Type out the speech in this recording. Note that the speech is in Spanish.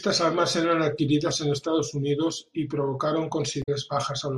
Estas armas eran adquiridas en Estados Unidos, y provocaron considerables bajas a